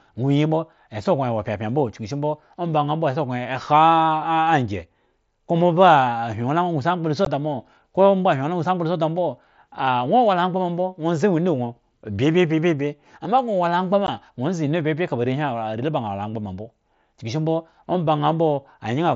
ŋwo yimbo esson gŋo wo pyapyan mbo chukushimbo omba ŋha mbo eson gŋo kha aha angye ko moa ba hyen ŋwo la ŋwo si amgbalo si oda mo komo aba ba hyen ŋwo laŋwo si amgba lo si oda mo mbo ŋwo wola loma mbo ŋwo nze ŋwo inu gŋo byebyebye ama ŋwo wola amgba ma ŋwo nze inu byebye kaba areba wola amgba ma mbo chuku shimbo ombaŋhambo anyeŋha